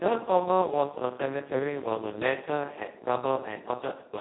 the former was a cemetery while the latter had rubber and orchards